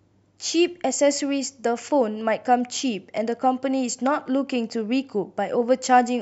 Cheap Accessories the phone might come cheap and the company is not looking to recoup by overcharging